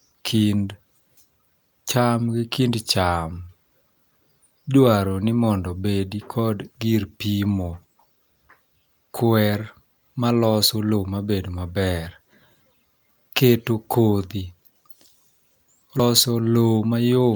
kind cham gi kind cham . Idwaro ni mondo obedgi gir pimo kwer maloso lowo mabed maber , keto kodhi loso lowo mayom